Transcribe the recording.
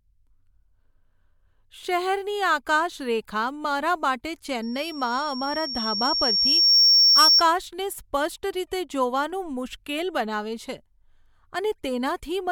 શહેરની આકાશરેખા મારા માટે ચેન્નાઈમાં અમારા ધાબા પરથી આકાશને સ્પષ્ટ રીતે જોવાનું મુશ્કેલ બનાવે છે અને તેનાથી